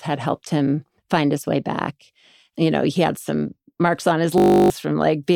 had helped him find his way back you know he had some marks on his legs from like